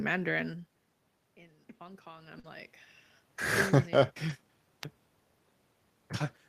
Mandarin in Hong Kong. I'm like.